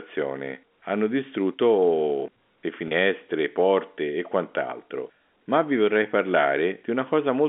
vandalizzazione. Hanno distrutto le finestre, porte e quant'altro. Ma vi vorrei parlare di una cosa molto